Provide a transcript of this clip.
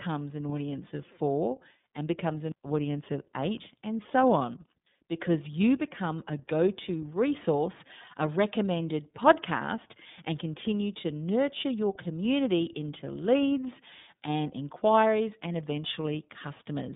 becomes an audience of four, and becomes an audience of eight, and so on. Because you become a go to resource, a recommended podcast, and continue to nurture your community into leads and inquiries and eventually customers.